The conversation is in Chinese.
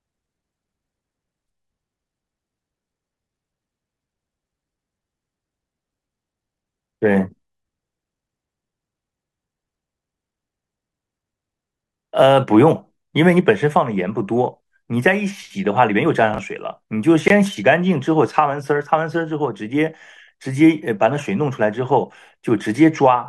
对。呃，不用，因为你本身放的盐不多，你再一洗的话，里面又沾上水了。你就先洗干净之后，擦完丝儿，擦完丝儿之后，直接直接呃把那水弄出来之后，就直接抓，